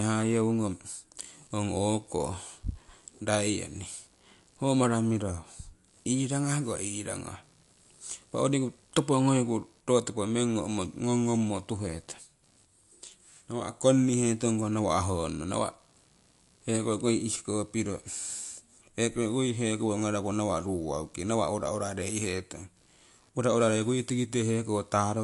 hayeungong ong o'ko lioni, ho mara mirahu iirangah ko iirangah, ho riku topo ngoiku ro topo meng gnongngong mo tuhetong, nawa' konihetong nawa' honno nawa' heko ko ihko piro hekowoyii ngaraku ruwauki, nawa' uraurareihetong uraurareiku tikite hekokite taroro